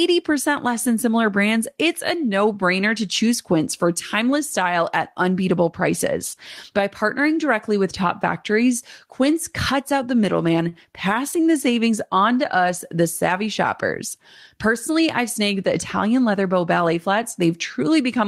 80% less than similar brands, it's a no brainer to choose Quince for timeless style at unbeatable prices. By partnering directly with top factories, Quince cuts out the middleman, passing the savings on to us, the savvy shoppers. Personally, I've snagged the Italian leather bow ballet flats. They've truly become